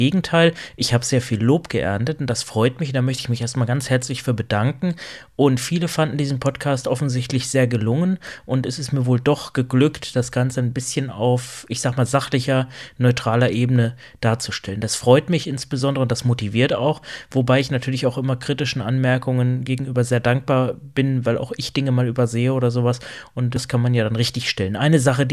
Gegenteil, ich habe sehr viel Lob geerntet und das freut mich. da möchte ich mich erstmal ganz herzlich für bedanken. Und viele fanden diesen Podcast offensichtlich sehr gelungen. Und es ist mir wohl doch geglückt, das Ganze ein bisschen auf, ich sag mal, sachlicher, neutraler Ebene darzustellen. Das freut mich insbesondere und das motiviert auch. Wobei ich natürlich auch immer kritischen Anmerkungen gegenüber sehr dankbar bin, weil auch ich Dinge mal übersehe oder sowas. Und das kann man ja dann richtigstellen. Eine Sache, die